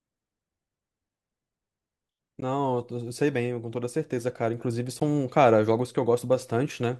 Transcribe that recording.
Não, eu tô- eu sei bem, com toda certeza, cara. Inclusive são, cara, jogos que eu gosto bastante, né?